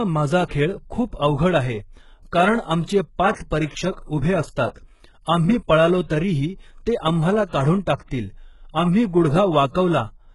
माझा खेळ खूप अवघड आहे, कारण आमचे पाच परीक्षक उभे असतात, आम्ही पळालो तरीही ते आम्हाला काढून टाकतील, आम्ही गुढघा वाकवला